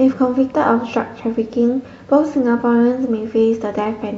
if convicted of drug trafficking both Singaporeans may face the death